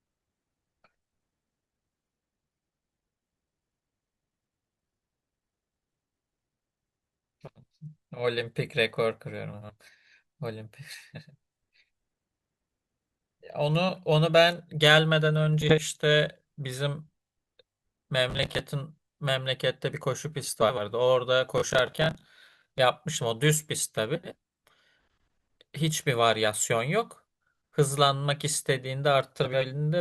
Hı. Olimpik rekor kırıyorum ha. Olimpik. Onu onu ben gelmeden önce işte bizim memleketin memlekette bir koşu pisti vardı. Orada koşarken yapmıştım. O düz pist tabii. hiçbir varyasyon yok. Hızlanmak istediğinde arttırabildiğinde